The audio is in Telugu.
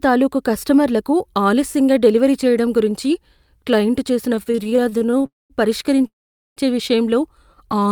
తాలూకు కస్టమర్లకు ఆలస్యంగా డెలివరీ చేయడం గురించి క్లయింట్ చేసిన ఫిర్యాదును పరిష్కరించే విషయంలో